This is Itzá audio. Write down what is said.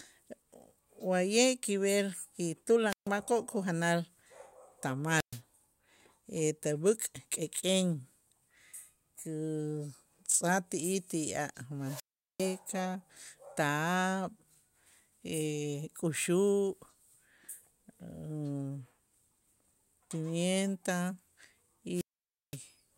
Wa'ye' kib'el y tula makoo' kujanal tamal tu b'äk' k'ek'en kutz'aj ti'ij ti a' taab', k'uxu', pimienta